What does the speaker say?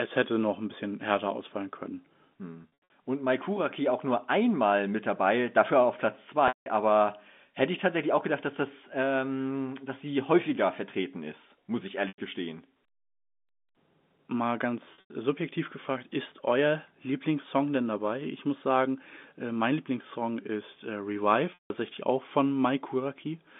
es hätte noch ein bisschen härter ausfallen können. Hm. Und Maikuraki auch nur einmal mit dabei, dafür auf Platz 2, aber hätte ich tatsächlich auch gedacht, dass das, ähm, dass sie häufiger vertreten ist, muss ich ehrlich gestehen mal ganz subjektiv gefragt, ist euer Lieblingssong denn dabei? Ich muss sagen, äh, mein Lieblingssong ist äh, Revive, tatsächlich auch von Mai Kuraki,